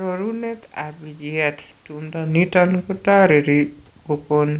Arorunet ab bicheet , tumdo niton kotoreri kokon